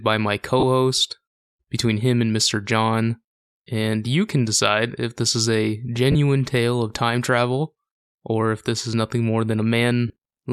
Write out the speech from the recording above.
by my co host between him and Mr. John, and you can decide if this is a genuine tale of time travel or if this is nothing more than a man